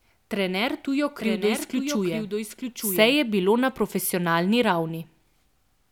Trener tujo krivdo izključuje: 'Vse je bilo na profesionalni ravni.